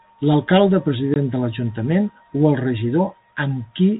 l'alcalde-president de l'Ajuntament o el regidor em qui